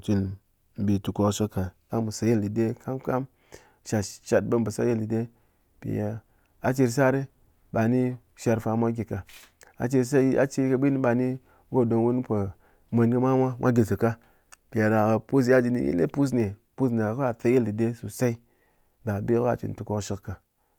chin mbi tukok shik ka ɗang mu se yil dɨde kamam shat shat be mun po seyil dɨde mpi ye a chir sar ɓa ni sher fa mwa gyi ka, a chir kɨ bwin ɓa ni go don wun po mwen kɨ mwa mwa, mwa gyi zaka, mpiɗáɗaká pus ye gha ji ndɨn yil pus ne pus ne ko gha seyil ndɨde sosai ba bi ko gha chin tukok shik ka,